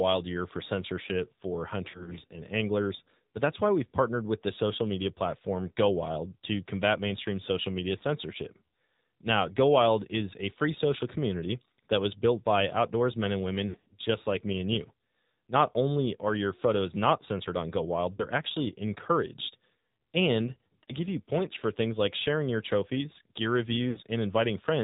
wild year for censorship for hunters and anglers, but that's why we've partnered with the social media platform GoWild to combat mainstream social media censorship. Now, GoWild is a free social community that was built by outdoors men and women just like me and you. Not only are your photos not censored on GoWild, they're actually encouraged. And give you points for things like sharing your trophies, gear reviews, and inviting friends.